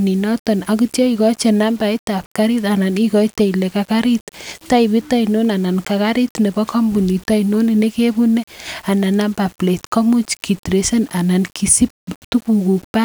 noto ak kityo icgochi nambait ab karit anan igoite ile ka karit type ainon, anan ka karit ab kompunit ainon ne kebune anan number plate komuch kitresen anan kisib tugukuk